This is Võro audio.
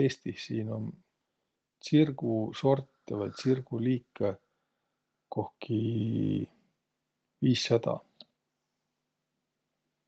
Eestih siin um tsirgusortõ vai tsirguliikõ kohki viissada,